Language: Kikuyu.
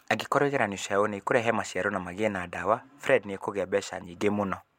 Angĩkorũo igeranio ciao nĩ ikũrehe maciaro na magĩe na ndawa, Friede nĩ ekũgia mbeca nyingĩ mũno.